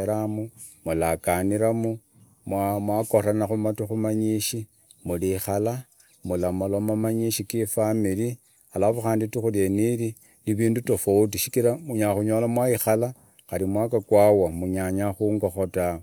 vikorekeramu mraganiramu mwagonamu kumadiku amingi murikara mramoromaku aminye gifwamili alafu kandu vyeneye ni ivindu toyauti chigara unyarakonya ya umwiga gwalya munyanya kangoko dava